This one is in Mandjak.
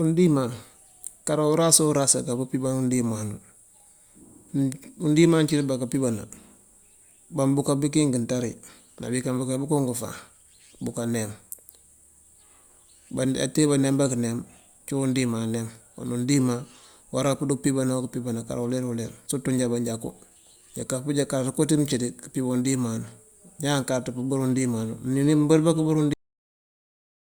Udíma kara urasa oorasa ka piban undíma, undíma ciţ bakapibana babumkabikink nţári, nabi kambuka unk faan buka niam ate ba niamba këniam ciwun undima niam, kon undima wara pëdu pimbana këpimbana kara uleer oo uleer sirëtu nja manjaku, nja kara ţëko ţi mcëţi, këpimban undímanu, ñáan káaţ pëbër undíma mber ba këbër